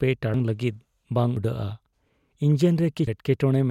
᱓ ᱴᱟᱲᱟᱝ ᱞᱟᱹᱜᱤᱫ ᱵᱟᱝ ᱩᱰᱟᱹᱜᱼᱟ ᱾ ᱤᱸᱡᱤᱱ ᱨᱮ ᱠᱤᱪᱷᱩ ᱮᱴᱠᱮᱴᱚᱬᱮ